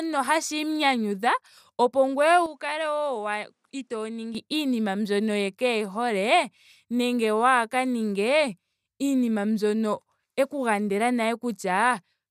hashi mu nyanyudha. opo ngoye wo wu kale wa- itoo ningi iinima mbyono ye kee hole. nenge waaka ninge iinima mbyoka a ku gandela nale kutya